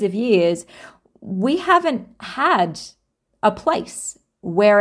of years, we haven't had a place where